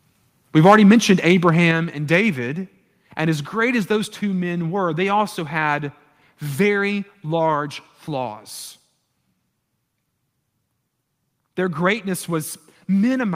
We've already mentioned Abraham and David, and as great as those two men were, they also had very large flaws. Their greatness was minimized